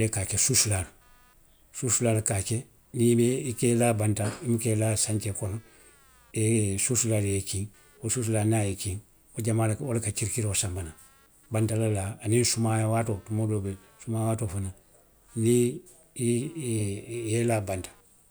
le ka a ke suusuulaalu le ka a ke. suusuulaa le ka a ke niŋ i be, niŋ i ke i laa banta i buka i laa sankee koto suusuulaalu ye i kiŋ. Wo suusuula niŋ a ye i kiŋ, wo jamaalu, wo le ka kirikiroo sanba naŋ. Bantala laa aniŋ sumaayaa waatoo tumoo doo bi jee, sumaayaa waatoo fanaŋ niŋ i ye i, i ye laa banta,